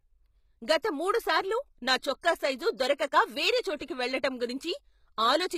గత మూడుసార్లు నా చొక్కా సైజు దొరకక వేరే చోటికి వెళ్లటం గురించి ఆలోచించి